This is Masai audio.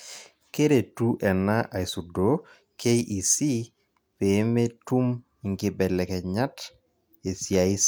Keretu ena aisudoo KEC peemetum inkibelekenyat esiaisa.